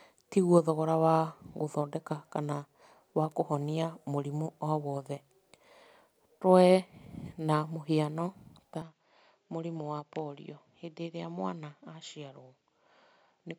tiguo thogora wa gũthondeka kana wa kũhonia mũrimũ o wothe. We na mũhiano, tamũrimũ wa Polio. Hĩndĩ ĩrĩa mwana aciarwo, nĩ